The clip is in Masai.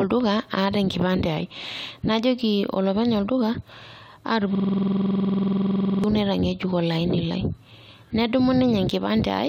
olduka aata enkipande aai, najoki olopeny olduka aatupuroyioki naitang'ejuk olaini lai nedumu ninye enkipande aai